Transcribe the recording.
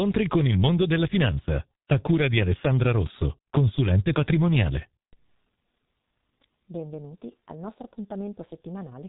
Incontri con il mondo della finanza, a cura di Alessandra Rosso, consulente patrimoniale. Benvenuti al nostro appuntamento settimanale